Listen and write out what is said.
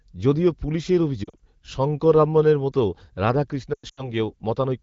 যদিও পুলিশের অভিযোগ, শঙ্কররামনের মতো রাধাকৃষ্ণনের সঙ্গেও মতানৈক্য